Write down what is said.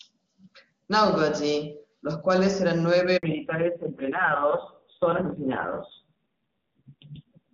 Nobody, los cuales eran nueve militares entrenados, son asesinados.